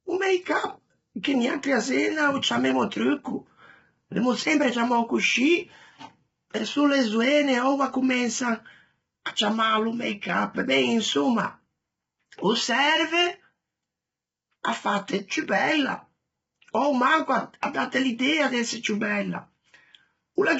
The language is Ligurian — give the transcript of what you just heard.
O make up, che niatri à Zena ô ciammemmo o trucco, l'emmo sempre ciammou coscì, e solo e zoene oua comensan à ciammâlo make up, eben insomma, o serve à fâte ciù bella, ò a-o manco à dâte l'idea de ëse ciù bella. O